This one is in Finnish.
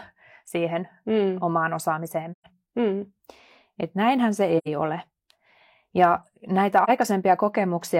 siihen mm. omaan osaamiseemme. Mm. Et näinhän se ei ole. Ja näitä aikaisempia kokemuksia,